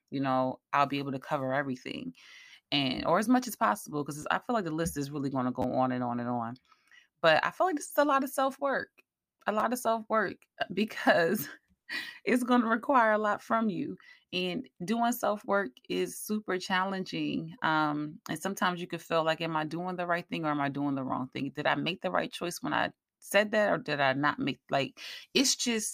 you know, I'll be able to cover everything and or as much as possible because I feel like the list is really going to go on and on and on. But I feel like this is a lot of self-work. A lot of self-work uh, because it's going to require a lot from you and doing self-work is super challenging um, and sometimes you can feel like am i doing the right thing or am i doing the wrong thing did i make the right choice when i said that or did i not make like it's just